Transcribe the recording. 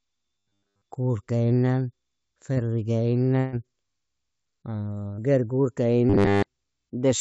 kuurka innan, farriga innan, gerguurka innan,